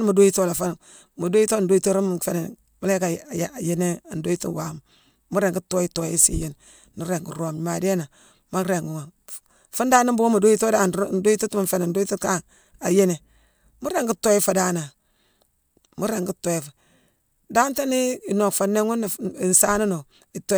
mu duyitoo la fangh, mu duyitoo nduyiturune nfééni, mu la yick aa-ya-ya-ayiini an duyitu waama. Mu ringi thoyi toye isiiyune. Nuu ringi roome yi. Maa idéénowu, maa ringi ghune. Fu-fuune dan nii mbuughune mu duyitoo dan-nru-duyitutu nfééni duyitu kangh, ayiini, mu ringi thoyi foo danane, mu ringi thoyi foo. Danghtéé nii inock foo nnéé, ghuuna fuu-nsaananowu itoyi